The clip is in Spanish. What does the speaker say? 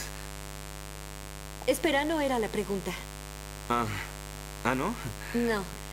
Espera, no era la pregunta. Ah, ¿ah no? No.